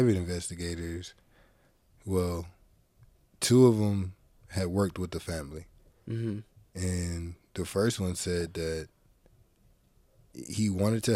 investigators, well, two of them had worked with the family, mm-hmm. and the first one said that he wanted to